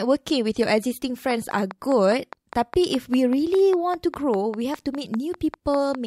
networking with your existing friends are good, tapi if we really want to grow, we have to meet new people,